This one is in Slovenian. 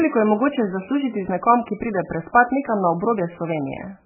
Koliko je mogoče zaslužiti z nekom, ki pride prespat nekam na obrobje Slovenije?